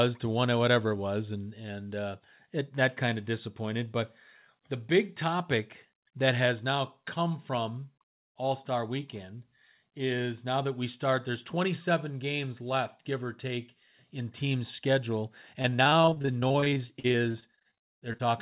to one whatever it was, and and uh, it, that kind of disappointed. But the big topic that has now come from All Star Weekend is now that we start, there's 27 games left, give or take, in team's schedule. And now the noise is they're talking